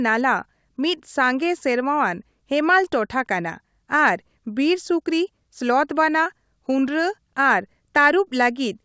ᱱᱟᱞᱟ ᱢᱤᱫ ᱥᱟᱸᱜᱮ ᱥᱮᱨᱢᱟᱣᱟᱱ ᱦᱮᱢᱟᱞ ᱴᱚᱴᱷᱟ ᱠᱟᱱᱟ ᱟᱨ ᱵᱤᱨ ᱥᱩᱠᱨᱤ, ᱥᱞᱚᱛᱷ ᱵᱟᱱᱟ, ᱦᱩᱸᱰᱨᱟᱹ, ᱟᱨ ᱛᱟᱹᱨᱩᱵ ᱞᱟᱹᱜᱤᱫ